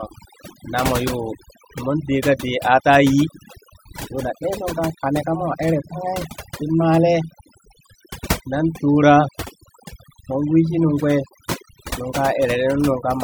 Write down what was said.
nah moo yoo moon dee kadee yoo ata yi yoo na ɗee ka kane ka mwa ere tanghe ti malee nan tooraa moon wishi nungkwee nuŋ ka erere nung ka